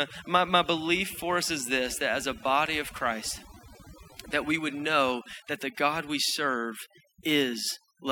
to, my, my belief for us is this that as a body of Christ, that we would know that the God we serve is